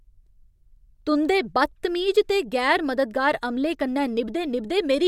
तुं'दे बदतमीज ते गैर मददगार अमले कन्नै निभदे निभदे मेरी